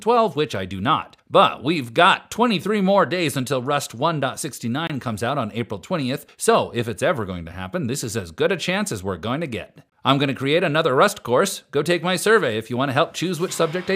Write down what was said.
which I do not. But we've got 23 more days until Rust 1.69 comes out on April 20th, so if it's ever going to happen, this is as good a chance as we're going to get. I'm going to create another Rust course. Go take my survey if you want to help choose which subject I